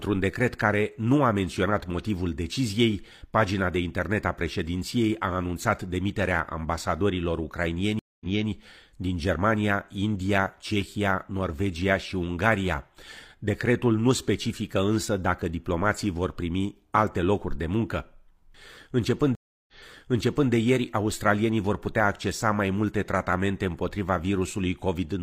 Într-un decret care nu a menționat motivul deciziei, pagina de internet a președinției a anunțat demiterea ambasadorilor ucrainieni din Germania, India, Cehia, Norvegia și Ungaria. Decretul nu specifică însă dacă diplomații vor primi alte locuri de muncă. Începând de ieri, australienii vor putea accesa mai multe tratamente împotriva virusului